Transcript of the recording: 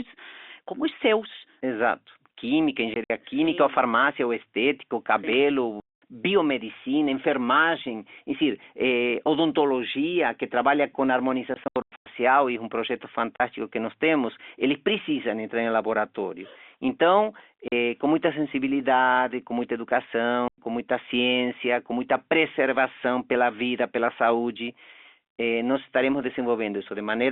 os, como os seus. Exato. Química, engenharia química, Sim. ou farmácia, ou estética, ou cabelo, biomedicina, enfermagem, é enfim, eh, é, odontologia, que trabalha com harmonização orofacial e é um projeto fantástico que nós temos, eles precisam entrar em laboratório. Então, é, eh, com muita sensibilidade, eh, com muita educação, com muita ciência, com muita preservação pela vida, pela saúde, eh, é, nós estaremos desenvolvendo isso de maneira